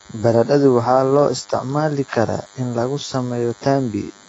Baradhadu waxaa loo isticmaali karaa in lagu sameeyo tambi.